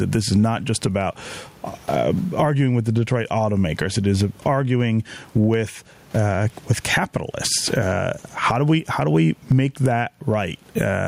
that this is not just about uh, arguing with the Detroit automakers, it is arguing with. Uh, with capitalists, uh, how do we how do we make that right? Uh,